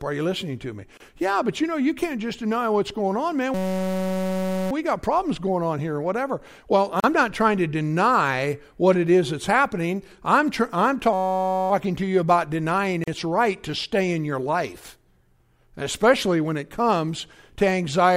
Are you listening to me? Yeah, but you know, you can't just deny what's going on, man. We got problems going on here or whatever. Well, I'm not trying to deny what it is that's happening. I'm, tr- I'm talking to you about denying it's right to stay in your life, especially when it comes to anxiety,